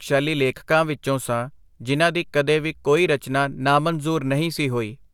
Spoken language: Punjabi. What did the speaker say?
ਭਾਗਸ਼ਾਲੀ ਲੇਖਕਾਂ ਵਿਚੋਂ ਸਾਂ, ਜਿਨ੍ਹਾਂ ਦੀ ਕਦੇ ਵੀ ਕੋਈ ਰਚਨਾ ਨਾ-ਮਨਜ਼ੂਰ ਨਹੀਂ ਸੀ ਹੋਈ.